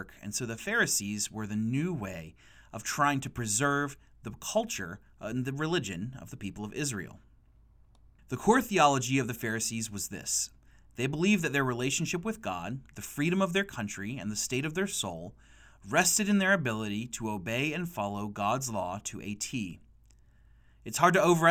and so the Pharisees were the new way of trying to preserve the culture and the religion of the people of Israel. The core theology of the Pharisees was this they believed that their relationship with God, the freedom of their country, and the state of their soul rested in their ability to obey and follow God's law to a T. It's hard to